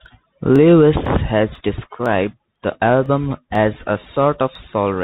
Lewis has described the album as a "sort of soul